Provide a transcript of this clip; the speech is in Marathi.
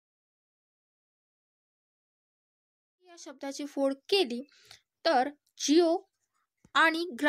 भूगोलला इंग्लिशमध्ये जिओग्राफी म्हणतात आणि जिओग्राफी या शब्दाची फोड केली तर जिओ आणि